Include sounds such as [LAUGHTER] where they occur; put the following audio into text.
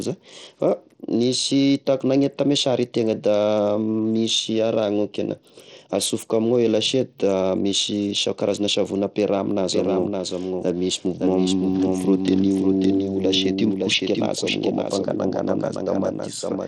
izah, ah nisy hitak- nagnety tamy sary tegna da misy a raha ino kegna, asofoka amignao i lasety da misy sa- karazagna savony ampiaraha amignazy amign'io, da misy mouvement m- [NOISE] frotte an'io lasety [NOISE] io mikosika agn'azy, amy mampangalangalagna azy da madio sy fa-